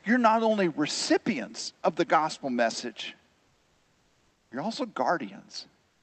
You're not only recipients of the gospel message, you're also guardians.